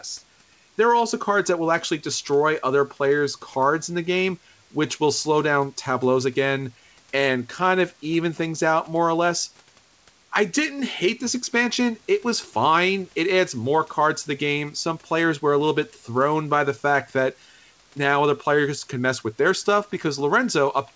best. There are also cards that will actually destroy other players' cards in the game, which will slow down tableaus again and kind of even things out more or less. I didn't hate this expansion. It was fine. It adds more cards to the game. Some players were a little bit thrown by the fact that now other players can mess with their stuff because Lorenzo, up